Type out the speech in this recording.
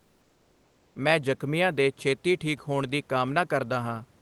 ਮੈਂ ਜਖ਼ਮੀਆਂ ਦੇ ਛੇਤੀ ਠੀਕ ਹੋਣ ਦੀ ਕਾਮਨਾ ਕਰਦਾ ਹਾਂ।